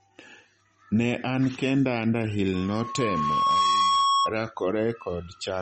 Ne an kenda Underhill notemo ahinya rakore kod chal